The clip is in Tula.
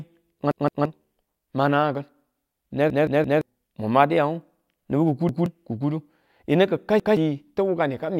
bintuchituwu ma nangkin neki chitte, mu madiyang mubu ku kudum yini ki̱kachi wu, wukani ka miya